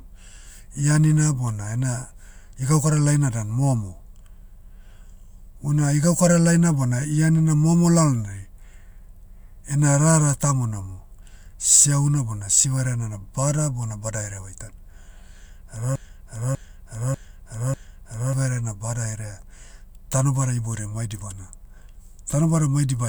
Ianina bona ena, igaukara laina dan momo. Una igaukara laina bona iania momo laonai, ena rara tamona mo, siahuna bona sivaraina na bada bona badaherea vaitan. Ah rara sivaraina badaherea, tanobada iboudai mai dibana- tanobada mai